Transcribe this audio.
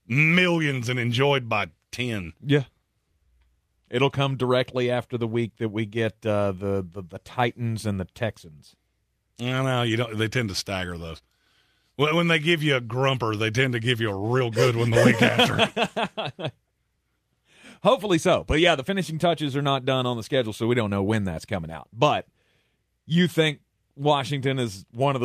millions and enjoyed by 10. Yeah. It'll come directly after the week that we get uh, the, the, the Titans and the Texans. I know you don't. They tend to stagger those. When they give you a grumper, they tend to give you a real good one the week after. Hopefully so, but yeah, the finishing touches are not done on the schedule, so we don't know when that's coming out. But you think Washington is one of the